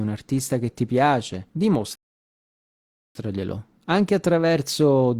un artista che ti piace, dimostraglielo, anche attraverso